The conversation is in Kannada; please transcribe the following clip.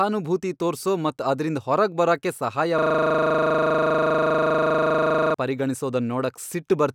ಸಹಾನುಭೂತಿ ತೋರ್ಸೋ ಮತ್ ಅದ್ರಿಂದ ಹೊರಗ್ ಬರಾಕೆ ಸಹಾಯ ಪರಿಗಣಿಸೊದನ್ ನೋಡಕ್ ಸಿಟ್ಟು